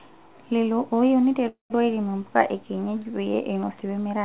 Lelo oyieu neiteru airem mpuka ekienyeji peyie einosi wemirare.